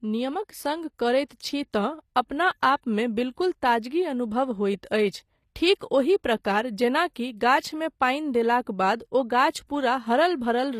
नियमक सङ्ग करैत छी तँ अपना आपमे बिल्कुल ताजगी अनुभव होइत अछि, ठीक ओहि प्रकार जेनाकि गाछमे पानि देलाक बाद ओ गाछ पूरा हरल भरल